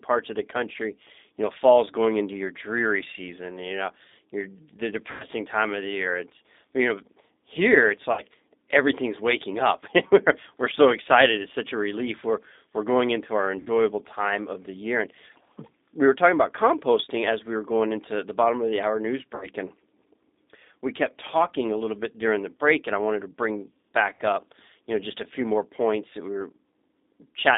parts of the country, you know, fall's going into your dreary season. You know, your the depressing time of the year. It's you know, here it's like everything's waking up. we're, we're so excited. It's such a relief. We're we're going into our enjoyable time of the year. And we were talking about composting as we were going into the bottom of the hour news break, and we kept talking a little bit during the break, and I wanted to bring back up, you know, just a few more points that we were chatting